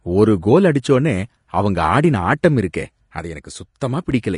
ஒரு கோல் அடிச்சோனே அவங்க ஆடின ஆட்டம் இருக்கே, அது எனக்கு சுத்தமா பிடிக்கலை